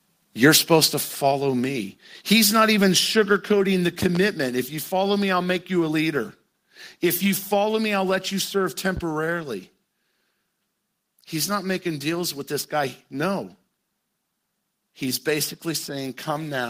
You're supposed to follow me. He's not even sugarcoating the commitment. If you follow me, I'll make you a leader. If you follow me, I'll let you serve temporarily. He's not making deals with this guy. No. He's basically saying, Come now,